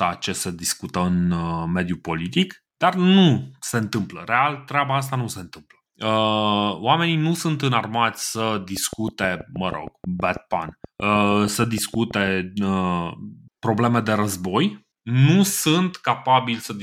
ce se discută în uh, mediul politic, dar nu se întâmplă. Real, treaba asta nu se întâmplă uh, oamenii nu sunt înarmați să discute, mă rog, bad pun, uh, să discute uh, probleme de război, nu sunt capabili să